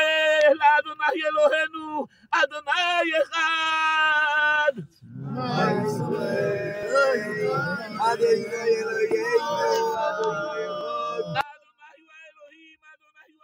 ישראל, אדוני אלוהינו, אדוני אחד. שמע ישראל, אדוני אלוהינו.